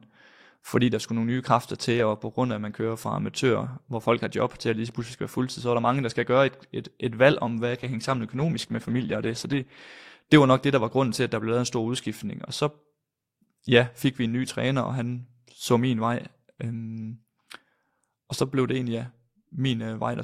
fordi der skulle nogle nye kræfter til, og på grund af, at man kører fra amatør, hvor folk har job til at lige pludselig skal være fuldtid, så er der mange, der skal gøre et, et, et valg om, hvad jeg kan hænge sammen økonomisk med familie og det. Så det, det var nok det, der var grunden til, at der blev lavet en stor udskiftning. Og så ja, fik vi en ny træner, og han så min vej. Øhm, og så blev det egentlig, ja, min øh, vej, der